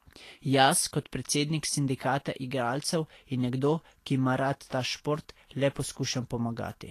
Jaz kot predsednik sindikata igralcev in nekdo, ki ima rad ta šport, le poskušam pomagati.